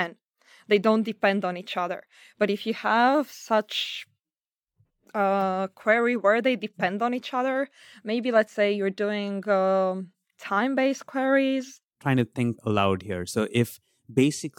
n they don't depend on each other but if you have such a uh, query where they depend on each other maybe let's say you're doing um, time-based queries trying to think aloud here so if basically